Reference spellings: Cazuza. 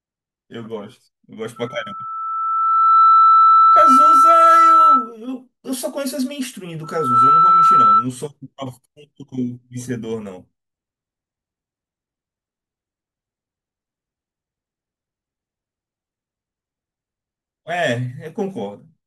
Eu gosto. Eu gosto pra caramba. Cazuza, eu, eu, eu só conheço as mainstream do Cazuza. Eu não vou mentir, não. Não sou um profundo vencedor, não. É, eu concordo.